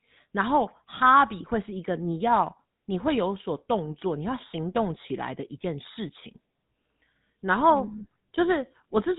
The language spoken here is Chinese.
然后 hobby 会是一个你要你会有所动作，你要行动起来的一件事情。然后就是我之